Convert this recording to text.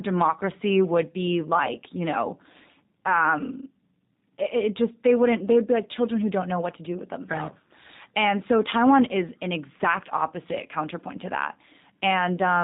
democracy would be like, you know, um, it just they wouldn't they would be like children who don't know what to do with themselves right. and so taiwan is an exact opposite counterpoint to that and